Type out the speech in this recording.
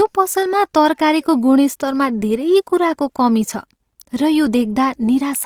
पसलमा तरकारीको गुणस्तरमा धेरै कुराको कमी छ र यो देख्दा